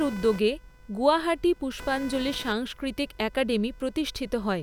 উদ্যোগে গুয়াহাটি পুষ্পাঞ্জলি সাংস্কৃতিক একাডেমি প্রতিষ্ঠিত হয়।